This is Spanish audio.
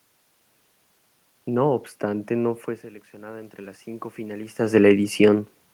No obstante no fue seleccionada entre las cinco finalistas de la edición.